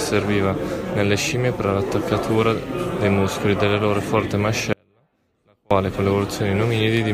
serviva nelle scimmie per l'attaccatura dei muscoli della loro forte mascella quale, con l'evoluzione in ominidi,